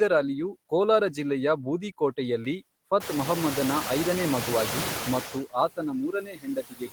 ಹೈದರಾಲಿಯು ಕೋಲಾರ ಜಿಲ್ಲೆಯ ಬೂದಿಕೋಟೆಯಲ್ಲಿ ಫತ್ ಮೊಹಮ್ಮದ್ದನ ಐದನೇ ಮಗುವಾಗಿ ಮತ್ತು ಆತನ ಮೂರನೇ ಹೆಂಡತಿಗೆ ಹುಟ್ಟಿದ